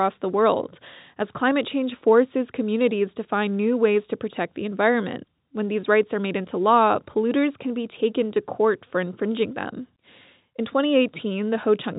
the world as climate change forces communities to find new ways to protect the environment. When these rights are made into law, polluters can be taken to court for infringing them. In 2018, the Ho Chunk